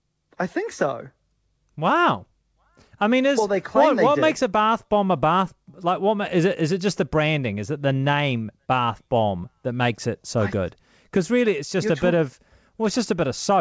I think so. Wow. I mean, is well, they claim what, they what makes a bath bomb a bath like what is it? Is it just the branding? Is it the name Bath Bomb that makes it so good? Because really, it's just a bit of well, it's just a bit of soap,